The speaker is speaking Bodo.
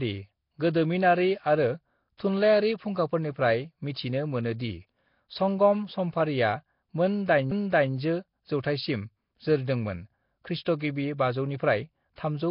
गोदोमिनारि आरो थुनलायारि फुंखाफोरनिफ्राय मिथिनो मोनो दि संगम समफारिआ मोन दाइनजो जौथायसिम जोरदोंमोन, खृ.गि. 500 निफ्राय 300